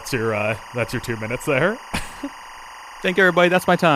your uh, that's your two minutes there. Thank you, everybody. That's my time.